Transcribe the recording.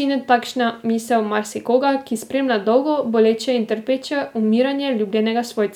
takšna misel marsikoga, ki spremlja dolgo, boleče in trpeče umiranje ljubljenega svojca.